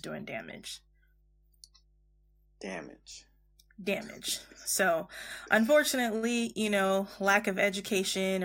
doing damage. Damage. Damage. So, unfortunately, you know, lack of education